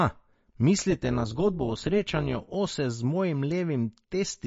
mislite na zgodbo o srečanju ose z mojim levim testisom.